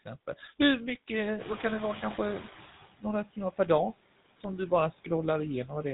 exempel. Hur mycket, då kan det vara kanske några timmar per dag som du bara scrollar igenom vad det är